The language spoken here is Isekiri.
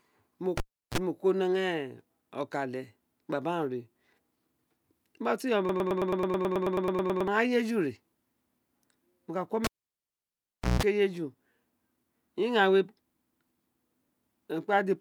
mo ọkọ àle mo ma tu wi yon bọbọ gháan yeju re mo ka gin igháàn we a ka di